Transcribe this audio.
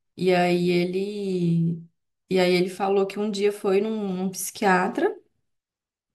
E aí ele, e aí ele falou que um dia foi num, num psiquiatra,